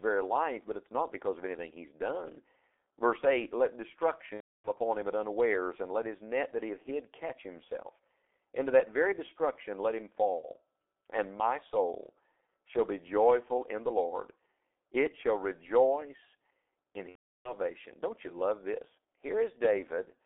very life, but it's not because of anything he's done. Verse 8 Let destruction upon him at unawares, and let his net that he hath hid catch himself into that very destruction let him fall. And my soul shall be joyful in the Lord. It shall rejoice in salvation. Don't you love this? Here is David,